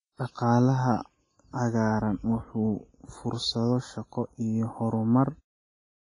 Dhaqaalaha cagaaran wuxuu fursado shaqo iyo horumar waara